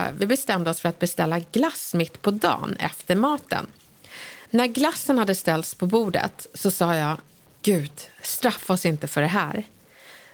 vi bestämde oss för att beställa glass mitt på dagen efter maten. När glassen hade ställts på bordet så sa jag, Gud, straffa oss inte för det här.